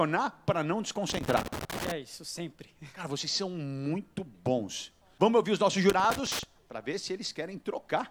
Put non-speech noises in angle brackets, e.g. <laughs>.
emocionar para não desconcentrar. E é isso, sempre. <laughs> Cara, vocês são muito bons. Vamos ouvir os nossos jurados para ver se eles querem trocar